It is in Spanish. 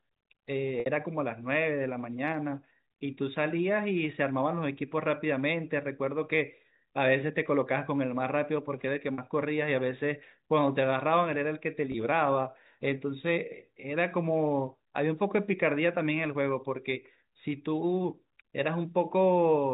eh, era como a las 9 de la mañana y tú salías y se armaban los equipos rápidamente. Recuerdo que a veces te colocabas con el más rápido porque era el que más corrías y a veces cuando te agarraban él era el que te libraba. Entonces, era como, había un poco de picardía también en el juego, porque si tú eras un poco